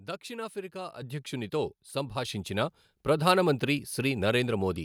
దక్షిణఆఫ్రికా అధ్యక్షునితో సంభాషించిన ప్రధాన మంత్రి శ్రీ నరేంద్ర మోదీ